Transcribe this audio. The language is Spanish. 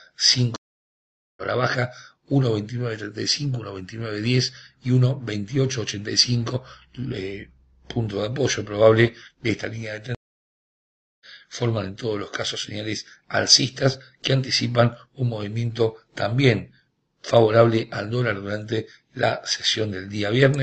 5 A la baja 1.29.35, 1.29.10 y 1.28.85, eh, punto de apoyo probable de esta línea de tendencia. forman en todos los casos señales alcistas que anticipan un movimiento también favorable al dólar durante la sesión del día viernes